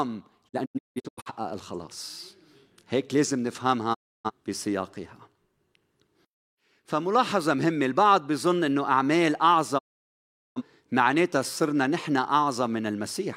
لأنه يسوع حقق الخلاص هيك لازم نفهمها بسياقها فملاحظة مهمة البعض بيظن أنه أعمال أعظم معناتها صرنا نحن أعظم من المسيح